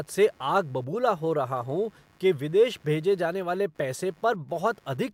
से आग बबूला हो रहा हूँ कि विदेशी भेजे जाने वाले पैसे पर बहुत अधिक